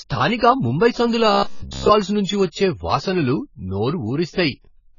స్థానిక ముంబై సందుల food stalls నుంచి వచ్చే వాసనలు నోరు ఊరిస్తాయి!